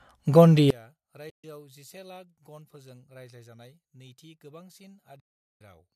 गंडीआ रायजोआव 11 लाख गंडफोरजों रायज्लायजानाय नैथि गोबांसिन राव।